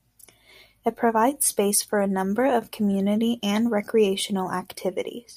It provides space for a number of community and recreational activities.